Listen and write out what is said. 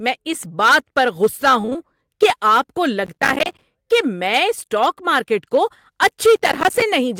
میں اس بات پر غصہ ہوں کہ آپ کو لگتا ہے کہ میں اسٹاک مارکیٹ کو اچھی طرح سے نہیں